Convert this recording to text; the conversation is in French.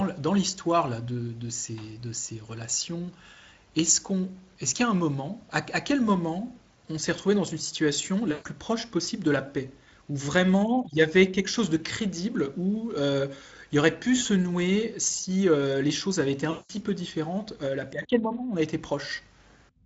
l- dans l'histoire là, de, de ces, de ces relations, est-ce qu'on, est-ce qu'il y a un moment, à, à quel moment on s'est retrouvé dans une situation la plus proche possible de la paix, où vraiment il y avait quelque chose de crédible, où euh, il y aurait pu se nouer si euh, les choses avaient été un petit peu différentes, euh, la paix. À quel moment on a été proche?